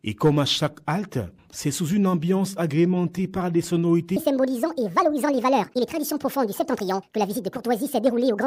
Et comme à chaque halte, c'est sous une ambiance agrémentée par des sonorités symbolisant et valorisant les valeurs et les traditions profondes du septentrion que la visite de courtoisie s'est déroulée au grand